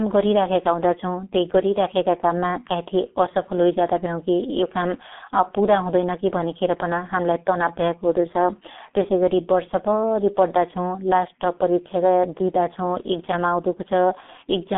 गरीराख्याका हुदा छौ तै गरीराख्याका काममा काइथी असफल होईजादा भयाउकी यो काम पुरा हुदैनकी भनिखेर पन हामिलाई तनाब भयाको हुदो छ । त्यसैगरी वर्षभरी पड्डा छु लास्ट परीक्षाका दिदा छौ इग्जाम आउदो छ ।